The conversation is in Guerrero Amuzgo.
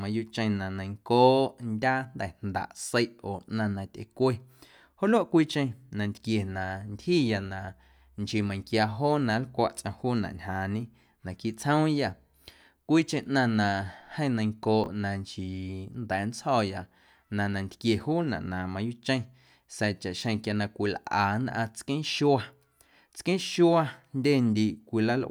mayuuꞌcheⁿ na neiⁿncooꞌ ndyaa jnda̱ jndaꞌ seiꞌ oo ꞌnaⁿ na tyꞌecwe joꞌ luaꞌ cwiicheⁿ nantquie na ntyjiya na nchii meiⁿnquia joo na nlcwaꞌ tsꞌaⁿ juunaꞌ ñjaaⁿñe naquiiꞌ tsjoomyâ. Cwiicheⁿ ꞌnaⁿ na jeeⁿ neiⁿncooꞌ na nchii nnda̱a̱ ntsjo̱ya na nantquie juunaꞌ na mayuuꞌcheⁿ sa̱a̱ chaꞌxjeⁿ quia na cwilꞌa nnꞌaⁿ tsqueeⁿxua, tsqueeⁿxua jndyendiiꞌ